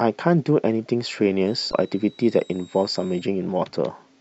I can't do anything strenuous or activities that involve submerging in water